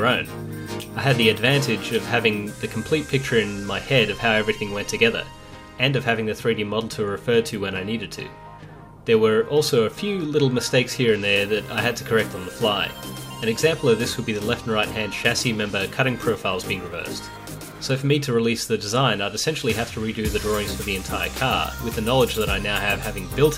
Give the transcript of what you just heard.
own. I had the advantage of having the complete picture in my head of how everything went together, and of having the 3D model to refer to when I needed to. There were also a few little mistakes here and there that I had to correct on the fly. An example of this would be the left and right hand chassis member cutting profiles being reversed. So for me to release the design, I'd essentially have to redo the drawings for the entire car, with the knowledge that I now have having built